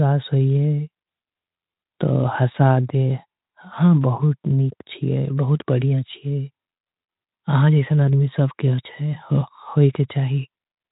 उदास होईहे त हंसा दे बहुत निक छीये।